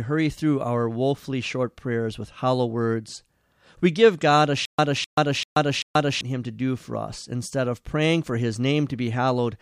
hurry through our woefully short prayers with hollow words. We give God a Him to do for us instead of praying for His name to be hallowed,